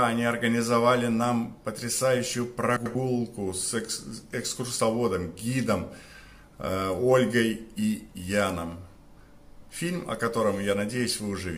они организовали нам потрясающую прогулку с экс экскурсоводом, гидом э, Ольгой и Яном. Фильм, о котором, я надеюсь, вы уже